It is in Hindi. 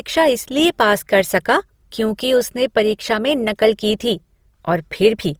परीक्षा इसलिए पास कर सका क्योंकि उसने परीक्षा में नकल की थी और फिर भी